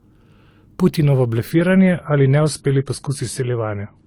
Putinovo blefiranje ali neuspeli poskus izsiljevanja?